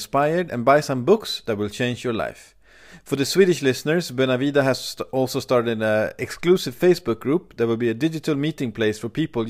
inspired, and buy some books that will change your life. For the Swedish listeners, Buenavida has st also started an uh, exclusive Facebook group that will be a digital meeting place for people